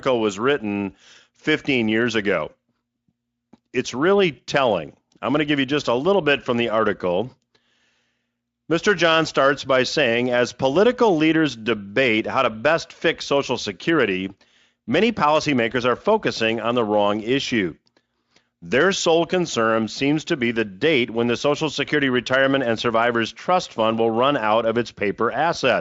was written 15 years ago. It's really telling. I'm going to give you just a little bit from the article. Mr. John starts by saying as political leaders debate how to best fix Social Security, many policymakers are focusing on the wrong issue. Their sole concern seems to be the date when the Social Security Retirement and Survivors Trust Fund will run out of its paper assets.